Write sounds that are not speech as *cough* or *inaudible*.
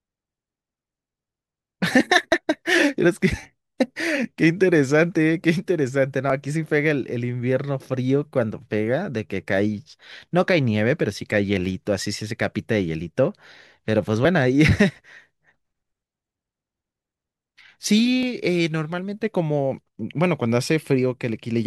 es que Qué interesante, eh, qué interesante. No, aquí sí pega el, el invierno frío cuando pega, de que cae, no cae nieve, pero sí cae hielito, así sí se capita de hielito. Pero pues bueno, ahí *laughs* sí, eh, normalmente como, bueno, cuando hace frío, que aquí le